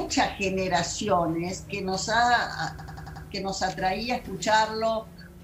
muchas generaciones que nos, ha, que nos atraía escucharlo